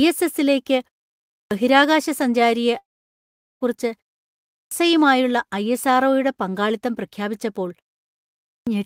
ISS. ലേക്ക് ബഹിരാകാശ സഞ്ചാരിയെ അയക്കുന്നതിനെക്കുറിച്ച് നാസയുമായുള്ള ഐ.എസ്.ആർ.ഒ.യുടെ പങ്കാളിത്തം പ്രഖ്യാപിച്ചപ്പോൾ